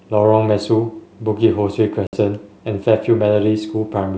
Lorong Mesu Bukit Ho Swee Crescent and Fairfield Methodist School Primary